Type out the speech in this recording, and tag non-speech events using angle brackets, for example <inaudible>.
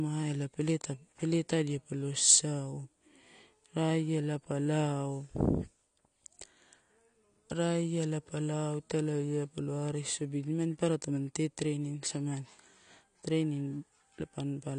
ela peleta, peletadia palo asau. Raia ela pa lao <hesitation> italai iai palo ariso sobbi, nimani papara tomani tetereinin samani, treinin pampa